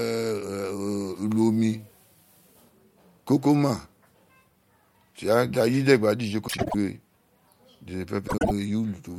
ulu omi kókóma tí a yi dẹ gba dí jo ko tín we agháàn dèdè fẹ́nẹ́fẹ́nẹ́ eyi ulu tí o